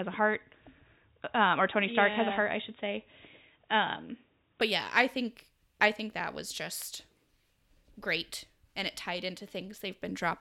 a heart, um, or Tony Stark yeah. has a heart, I should say. Um, but yeah, I think I think that was just great, and it tied into things they've been dropping